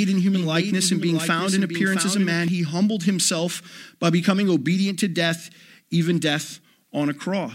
being made in human likeness, and being found in appearance as a man. He humbled himself by becoming obedient to death, even death on a cross.